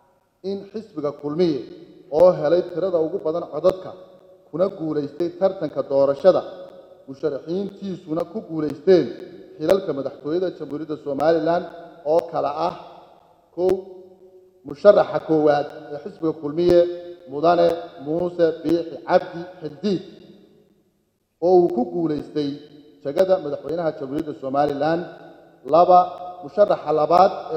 in xisbiga kulmiye oo helay tirada ugu badan codadka kuna guulaystay tartanka doorashada musharaxiintiisuna ku guulaysteen xilalka madaxtooyada jamhuuriyadda somalilan oo kale ah kow musharaxa koowaad ee xisbiga kulmiye mudane muuse biixi cabdi xildiid oo uu ku guulaystay jegada madaxweynaha jamhuuriyadda somalilan laba musharaxa labaad